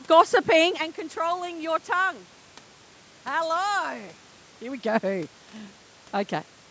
gossiping and controlling your tongue. Hello. Here we go. Okay.